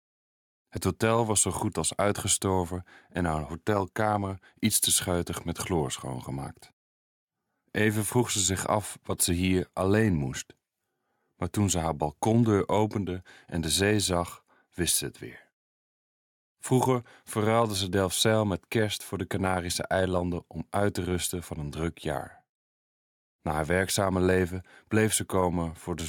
Het hotel was zo goed als uitgestorven en haar hotelkamer iets te schuitig met chloor schoongemaakt. Even vroeg ze zich af wat ze hier alleen moest. Maar toen ze haar balkondeur opende en de zee zag, wist ze het weer. Vroeger verruilde ze Delfzijl met kerst voor de Canarische eilanden om uit te rusten van een druk jaar. Na haar werkzame leven bleef ze komen voor de